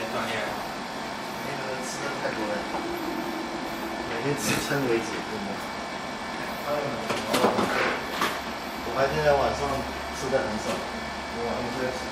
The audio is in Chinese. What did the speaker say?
锻炼？那个吃的太多了，每天吃撑为止，真的。还我还现在晚上吃的很少，我晚上现在吃